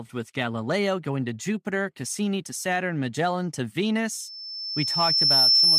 with Galileo, going to Jupiter, Cassini to Saturn, Magellan to Venus. We talked about some of